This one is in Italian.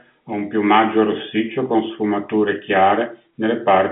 ha un piumaggio rossiccio con sfumature chiare nelle parti